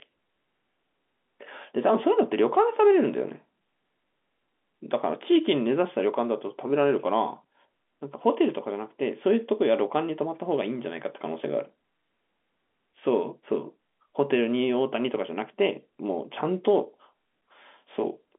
で、多分そういうのって旅館で食べれるんだよね。だから、地域に根ざした旅館だと食べられるから、なんかホテルとかじゃなくて、そういうとこや旅館に泊まった方がいいんじゃないかって可能性がある。そう、そう。ホテルに大谷とかじゃなくて、もうちゃんと、そ